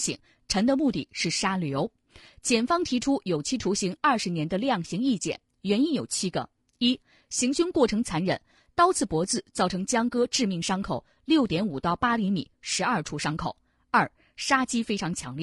省。陈的目的是杀刘。检方提出有期徒刑二十年的量刑意见，原因有七个：一、行凶过程残忍，刀刺脖子造成江哥致命伤口六点五到八厘米，十二处伤口；二、杀机非常强烈；